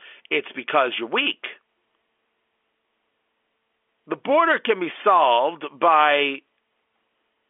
It's because you're weak. The border can be solved by